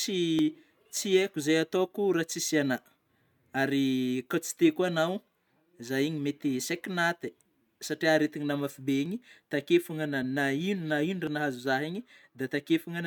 tsy tsy aiko zay ataoko raha tsisy agnà ary kôa tsy teo koa anao zaho igny mety saiky naty, satria aretina mafy be igny tekeo foagna agnà na inogna na igniona raha nahazo zaho iny de takeo foagna